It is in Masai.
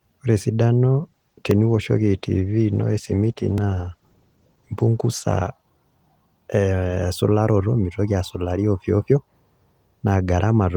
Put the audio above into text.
Ore esidano teniwoshokin TV ino esimiti naa imbungusa esularoto metoiki asulari ovyoovyo naa garama